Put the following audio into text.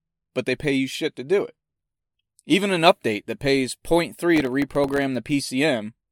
but they pay you shit to do it. Even an update that pays 0.3 to reprogram the PCM,